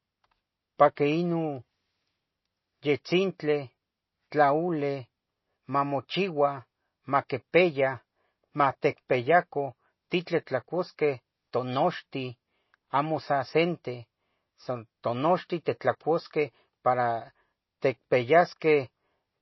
pa que ica non yitzintli tlaole mamochiua maquepeya maticpiyaco tlen titlucosqueh tonoxteh amo sa senteh san tonochtih titlucosqueh para ticpeyasqueh